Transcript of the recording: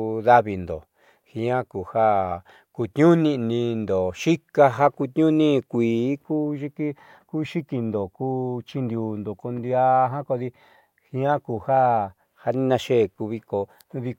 daavindo jiaa kuja kutniuuni'inido yiikaja kutniuuni kuii ku xi'ikindo ku chiindiu'undo kondiaá kodijiaa kuja ninaaxeé ku viiko